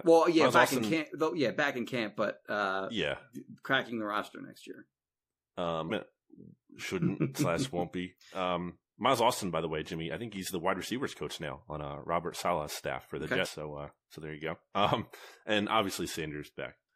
Well, yeah, Miles back Austin, in camp. Though, yeah, back in camp, but uh, yeah, cracking the roster next year. Um, Clement shouldn't slash won't be. Um, Miles Austin, by the way, Jimmy, I think he's the wide receivers coach now on uh, Robert Sala's staff for the okay. So, uh, so there you go. Um, and obviously Sanders back.